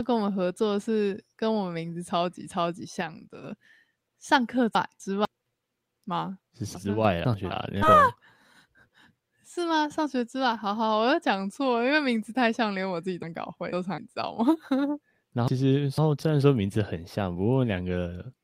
跟我们合作是跟我们名字超级超级像的，上课之外吗？是上学之外啦，人家课是吗？上学之外，好好，我又讲错，因为名字太像，连我自己都常搞混，你知道吗？然后其实虽然说名字很像，不过两个